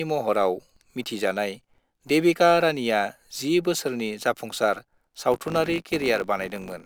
महराव मिथिजानाय देविका रानीआ 10 बोसोरनि जाफुंसार सावथुनारि केरियार बानायदोंमोन।